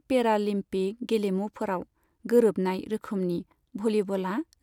Paralympic गेलेमुफोराव गोरोबनाय रोखोमनि भलीबलआ